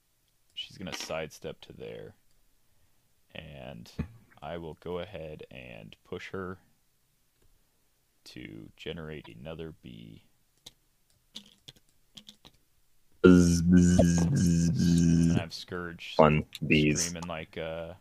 She's gonna sidestep to there, and I will go ahead and push her to generate another bee. Bzz, bzz, bzz, and I've scourge fun bees screaming like uh.